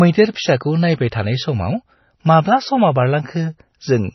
मैदेर फिसाखौ नायबाय थानाय समाव माब्ला समा बारलांखो जों